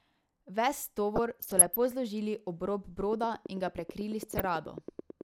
Ves tovor so lepo zložili ob rob broda in ga prekrili s cerado.